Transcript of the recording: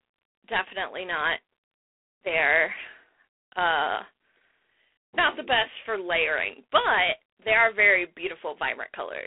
Definitely not. They're uh not the best for layering, but they are very beautiful vibrant colors,